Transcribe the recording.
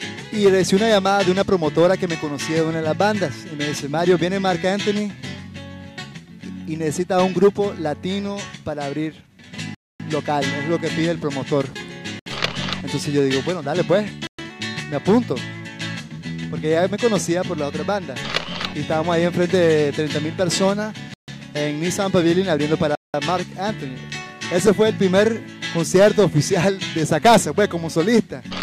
y recibí una llamada de una promotora que me conocía de una de las bandas y me dice, Mario, viene Marc Anthony y necesita un grupo latino para abrir local, es lo que pide el promotor. Entonces yo digo, bueno, dale pues, me apunto porque ya me conocía por la otra banda y estábamos ahí enfrente de 30.000 personas en Nissan Pavilion abriendo para Mark Anthony. Ese fue el primer concierto oficial de esa casa, pues como solista.